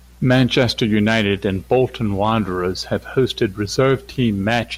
Manchester United and Bolton Wanderers have hosted reserve-team matches